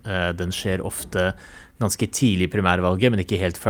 Eh, den skjer ofte ganske tidlig i primærvalget, men ikke helt